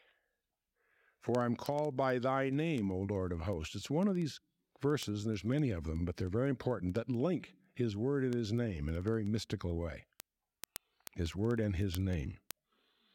For I'm called by thy name, O Lord of hosts. It's one of these verses, and there's many of them, but they're very important, that link his word and his name in a very mystical way. His word and his name.